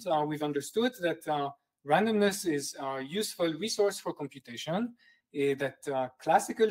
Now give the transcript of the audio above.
uh, we've understood that uh, randomness is a useful resource for computation eh, that uh, classical